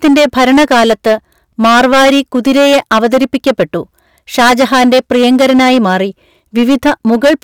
ഭരണകാലത്ത്, മാർവാരി കുതിരയെ അവതരിപ്പിക്കപ്പെട്ടു, ഷാജഹാന്റെ പ്രിയങ്കരനായി മാറി, വിവിധ മുഗൾ